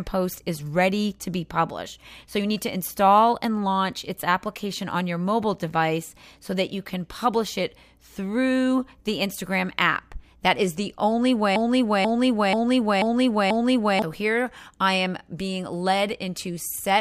post is ready to be published. So you need to install and launch its application on your mobile device so that you can publish it through the Instagram app. That is the only way So here I am being led into set